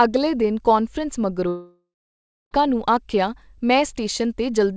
ਅਗਲੇ ਦਿਨ ਕਾਨਫਰੰਸ ਮਗਰੋ ਨੂੰ ਆਖਿਆ, ਮੈਂ ਸਟੇਸ਼ਨ ਤੇ ਜਲਦੀ